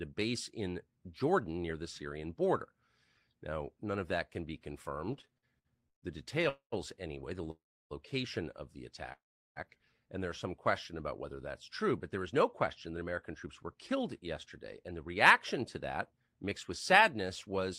a base in Jordan near the Syrian border. Now, none of that can be confirmed. The details, anyway, the location of the attack, and there's some question about whether that's true, but there is no question that American troops were killed yesterday. And the reaction to that, mixed with sadness, was